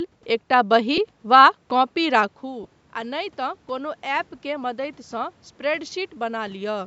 एकटा बही वा कॉपी राखू आ नहि तँ कोनो ऐपकेँ मदतिसँ स्प्रेडशीट बना लिअ।